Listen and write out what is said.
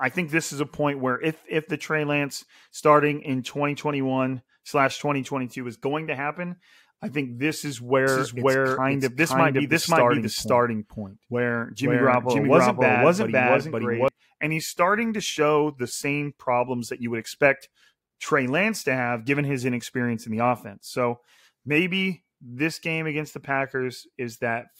i think this is a point where if if the trey lance starting in 2021 slash 2022 is going to happen i think this is where it's kind of this might be the starting point where jimmy garoppolo wasn't bad but he wasn't great and he's starting to show the same problems that you would expect trey lance to have given his inexperience in the offense so maybe this game against the Packers is that